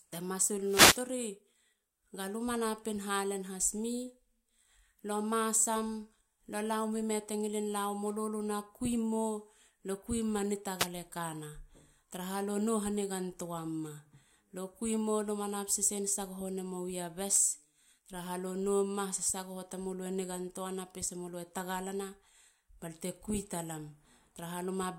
te masul nu tori. lue ma napin halan has mi. lue masam. le lamo me te ngilin la wemulu. lue na kui mo. lue kui mo. lu ma nap sesen sagoho memi a bes. tar lue noum a hasasago tamulu e nigantoana. pesa mulu e tagalana. balte kui talam. taraha lue masul